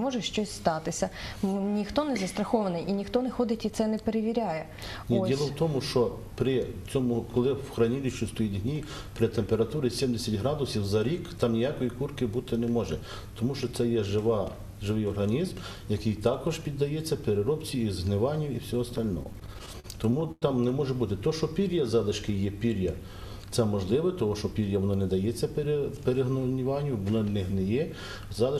може щось статися. Ніхто не застрахований і ніхто не ходить і це не перевіряє. Ні, Діло в тому, що при цьому, коли в хранилищі стоїть гній, при температурі 70 градусів за рік там ніякої курки бути не може, тому що це є жива. Живий організм, який також піддається переробці і згниванню і всього остального. Тому там не може бути. То, що пір'я залишки є пір'я. Це можливо, тому що пір'я воно не дається перегниванню, воно не гниє, залишки